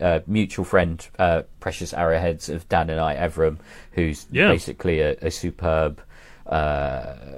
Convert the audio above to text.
Uh, mutual friend, uh, Precious Arrowheads of Dan and I, Evrim, who's yeah. basically a, a superb uh,